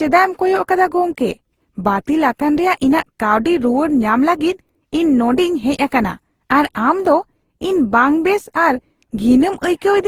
ᱪᱮᱫᱟᱜ ᱮᱢ ᱠᱚᱭᱚᱜ ᱟᱠᱟᱫᱟ ᱜᱚᱢᱠᱮ ? ᱵᱟᱹᱛᱤᱞ ᱟᱠᱟᱱ ᱨᱮᱭᱟᱜ ᱤᱧᱟᱜ ᱠᱟᱹᱣᱰᱤ ᱨᱩᱣᱟᱹᱲ ᱧᱟᱢ ᱞᱟᱹᱜᱤᱫ ᱤᱧ ᱱᱚᱰᱮᱧ ᱦᱮᱡ ᱟᱠᱟᱱᱟ ᱟᱨ ᱟᱢ ᱫᱚ ᱤᱧ ᱵᱟᱝᱵᱮᱥ ᱟᱨ ᱜᱷᱤᱱ ᱮᱢ ᱟᱹᱭᱠᱟᱹᱣ